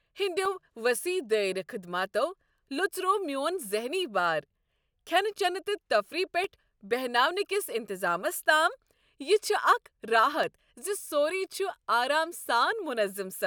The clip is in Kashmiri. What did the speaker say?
ہندیو وصیح دٲیرٕ خدماتو لوژروو مِیون ذہنی بار کھٮ۪نہٕ چٮ۪نہٕ تہٕ تفریٖح پٮ۪ٹھٕ بہناونٕکس انتظامس تام، یہ چھ اکھ راحت ز سورُے چھ آرام سان مٗنظم